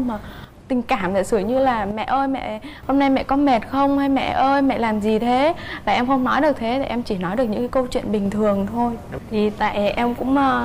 mà tình cảm giả sử như là mẹ ơi mẹ hôm nay mẹ có mệt không hay mẹ ơi mẹ làm gì thế là em không nói được thế thì em chỉ nói được những cái câu chuyện bình thường thôi thì tại em cũng